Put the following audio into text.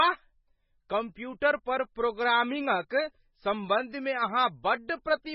computer पर प्रोग्रामिंगक सम्बन्ध मे अहाँ बड्ड